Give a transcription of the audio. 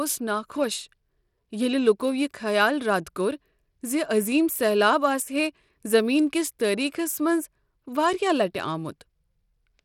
گوس ناخوش ییٚلہ لوکو یہ خیال رد کوٚر ز عظیم سیلاب آسہے زمین کس تٲریخس میز واریاہ لٹہ آمت۔